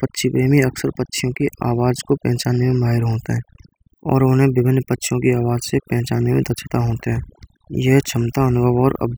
पक्षी प्रेमी, अक्सर पक्षी की आवाज़ को पहचानने में माहिर होत हैं। और उन्हें विभिन्न पक्षियों की आवाज़ से दक्षता होत हैं। यह क्षमता अनुभव और